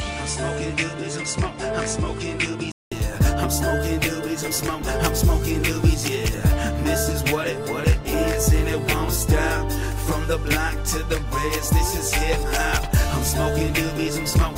smoking doobies, I'm smoking, I'm smoking doobies, yeah. I'm smoking doobies, I'm smoking, I'm smoking doobies, yeah. This is what it, what it is, and it won't stop. From the block to the res, this is hip hop. I'm smoking doobies, I'm smoking,